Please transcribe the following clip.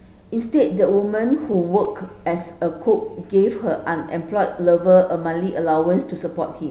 instead the woman who worked as a cook gave her unemployed lover a allowance to support